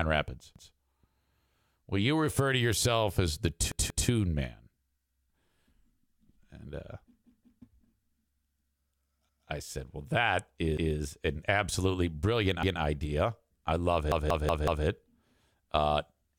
Rapids, will you refer to yourself as the Tune Man? And uh, I said, Well, that is an absolutely brilliant idea. I love it. Uh,